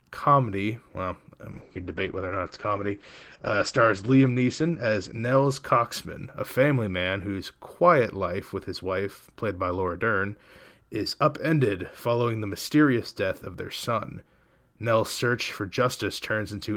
comedy, well, I um, we can debate whether or not it's comedy, uh, stars Liam Neeson as Nels Coxman, a family man whose quiet life with his wife, played by Laura Dern, is upended following the mysterious death of their son. Nell's search for justice turns into